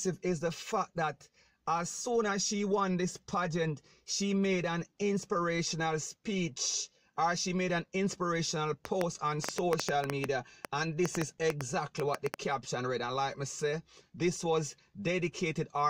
is the fact that as soon as she won this pageant, she made an inspirational speech or she made an inspirational post on social media and this is exactly what the caption read and like me say this was dedicated or